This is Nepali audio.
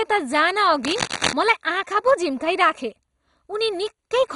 त जानअघि मलाई आँखा पो झिम्क्याइराखे। उनी निकै